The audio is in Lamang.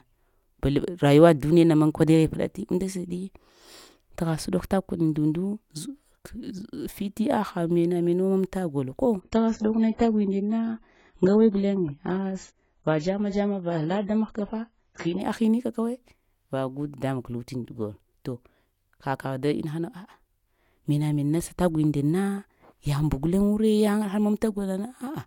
bal-rayuwa duniya na ma kwanɗeghe pəɗati, unda siɗi təgha səɗok təgun kəni ndu-ndu a’fiti ha mena-menu məmta gol ko tagha səɗok taguŋyiŋ ndeɗna, ŋgawe guleŋe ah va dzama-dzama va la daŋ mahgfa hine a hinika kawai nagu dadambuŋ kəlu tinini gol, to ha kagh da inaha mena-mena sa taguŋyiŋ ndeɗna yaŋbu guleŋwu ree yaŋa har mamta golna a'a